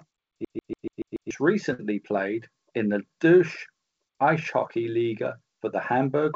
He most recently played in the Deutsche Eishockey Liga for the Hamburg